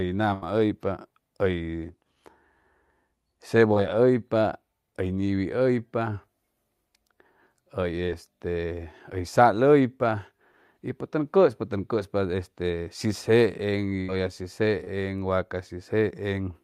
hʉy nama hʉypa hʉy cebolla hʉypa hʉy niwi hʉypa hʉy sal hʉypa y pues tʉn cʉspa tʉn cʉspa este shis jeeŋ yʉya shis jeeŋ wacas shis jeeŋ